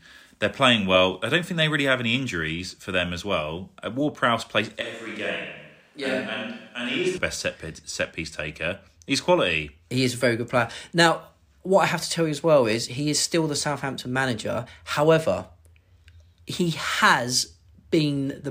They're playing well. I don't think they really have any injuries for them as well. Uh, Prowse plays every game. Yeah. And, and, and he is the best set set piece taker. He's quality. He is a very good player. Now, what I have to tell you as well is he is still the Southampton manager. However, he has been the